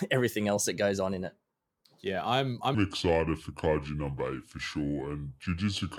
everything else that goes on in it. Yeah, I'm I'm excited for Kaiju number eight for sure. And Jujutsu